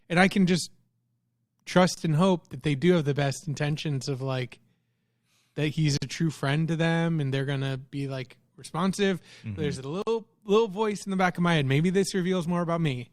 and I can just trust and hope that they do have the best intentions of like that he's a true friend to them and they're gonna be like responsive. Mm-hmm. There's a little little voice in the back of my head. Maybe this reveals more about me,